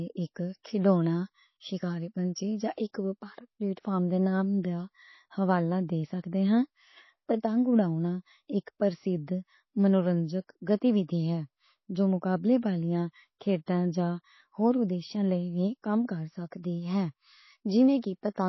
اک کھلونا، black kite, یا اک وپار پلیٹ فارم دے نام دا حوالہ دے سکدے نیں۔ پتنگ اُلاؤنا اک پرسّد منورنجک سرگرمی اے، جو مقابلے، کھیل جا ہور مقصد لئی وی کام کر سکدی ہے۔